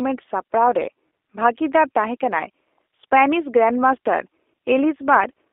ᱥᱟᱯᱲᱟᱣ ᱨᱮ ᱵᱷᱟᱹᱜᱤᱫᱟᱨ ᱛᱟᱦᱮᱸ ᱠᱟᱱᱟᱭ ᱮᱥᱯᱮᱱᱤᱥ ᱜᱨᱟᱱᱰᱢᱟᱥᱴᱟᱨ ᱮᱞᱤᱡᱵᱟᱨ